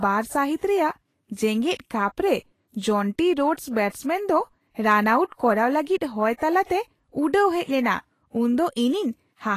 ᱥᱟᱹᱦᱤᱛ ᱨᱮᱭᱟᱜ ᱡᱮᱜᱮᱫ ᱠᱟᱯᱨᱮ ᱡᱚᱱᱴᱤ ᱨᱳᱰᱥ ᱵᱮᱴᱥᱢᱮᱱ ᱫᱚ ᱨᱟᱱᱼᱟᱣᱩᱴ ᱠᱚᱨᱟᱣ ᱞᱟᱹᱜᱤᱫ ᱦᱚᱭ ᱛᱟᱞᱟᱛᱮ ᱩᱰᱟᱹᱣ ᱦᱮᱡ ᱞᱮᱱᱟ ᱩᱱᱫᱚ ᱤᱧᱤᱧ